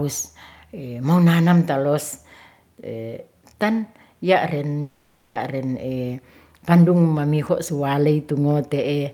monanam talus tan ya' ren ren pandung mamihu' suwaley tu ngote'e